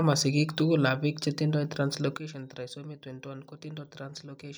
ma sigiik tugulap biik che tindo translocation trisomy 21 kotindo translocation.